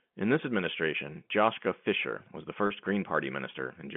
In this administration, Joschka Fischer was the first green party minister in